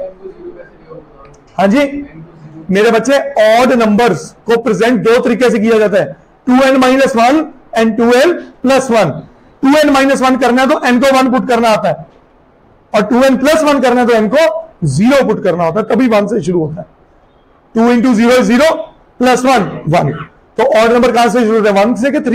हाँ जी मेरे बच्चे ऑड नंबर्स को प्रेजेंट दो तरीके से किया जाता है two n minus one and two N plus one two n minus one करना है तो एन को वन पुट करना आता है और टू एन प्लस वन करना है तो एन को जीरो पुट करना होता है तभी वन से शुरू होता है two into zero zero plus one one तो ऑर्डर नंबर कहां से शुरू होता है वन से कि